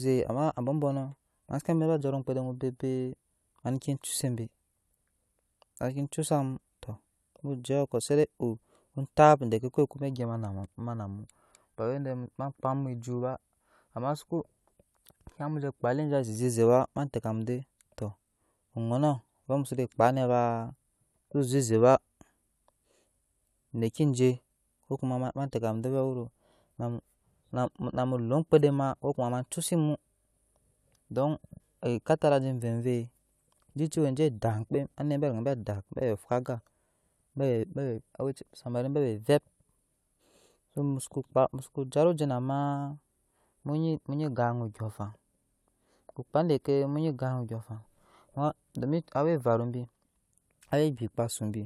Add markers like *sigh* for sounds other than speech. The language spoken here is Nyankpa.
oze amma abɔbɔnɔ ma seke ya be jara omŋkpede onyi bebe maneke cusi be mae cusam tɔ muje ko sede e utap deke kowe kubu gyema nama ema na mu *unintelligible* ma kpam mu jut ba amma suku amma musu kpaa ali je sasi zeze ba ma tekam de to oŋunɔ ke muso zo kpaa nɛ ba su zeze ba ne ki je kuma ma tekm de vɛɛ wero namu namu le amŋkpede ma ko kuma ma cus mu don ekatarai vovoi je we je dak kpem anet bɛ dak bɛci we afwa aga bewe bewe aweci asabari bewe avep inmusuku kpaa jara oje namaa mu nyi gan aŋaa andyooŋofan muko kpaa deke munyi gan andee ondyɔɔnafan domi awe everu bbi awe ebi kpaa sbi